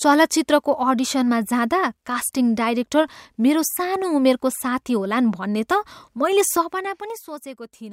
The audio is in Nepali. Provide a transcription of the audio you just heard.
चलचित्रको अडिसनमा जाँदा कास्टिङ डाइरेक्टर मेरो सानो उमेरको साथी होलान् भन्ने त मैले सपना पनि सोचेको थिइनँ।